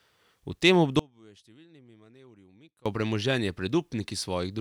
V tem obdobju premoženje pred upniki svojih